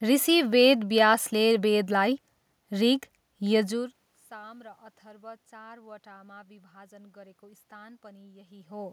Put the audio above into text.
ऋषि वेदव्यासले वेदलाई ऋग, यजुर, साम र अथर्व चारवटामा विभाजन गरेको स्थान पनि यही हो।